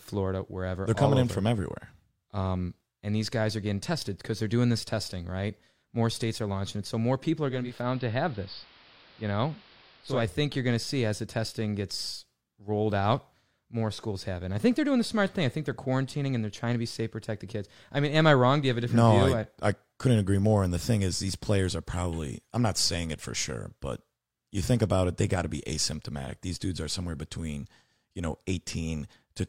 Florida, wherever. They're coming in from everywhere. Um, and these guys are getting tested because they're doing this testing, right? more states are launching it. So more people are going to be found to have this, you know? So I think you're going to see as the testing gets rolled out, more schools have it. And I think they're doing the smart thing. I think they're quarantining and they're trying to be safe, protect the kids. I mean, am I wrong? Do you have a different no, view? I, I, I couldn't agree more. And the thing is, these players are probably, I'm not saying it for sure, but you think about it, they got to be asymptomatic. These dudes are somewhere between, you know, 18 to